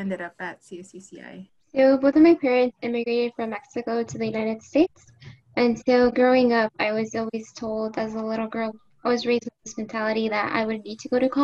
ended up at CSUCI. So, both of my parents immigrated from Mexico to the United States. And so, growing up, I was always told as a little girl, I was raised with this mentality that I would need to go to